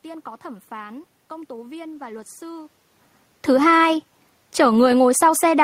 Tiên có thẩm phán, công tố viên và luật sư. Thứ hai, chở người ngồi sau xe